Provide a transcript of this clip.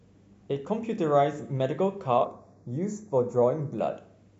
a computerised medical cart used for drawing blood